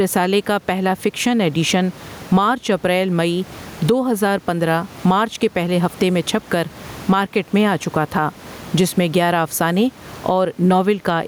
رسالے کا پهلا fiction edition March April May دو ہزار پندرہ مارچ کے پهلے هفتے میں چھپ کر مارکبٹ میں آچکا تھا جس میں گیاره افسانے اور ناول کا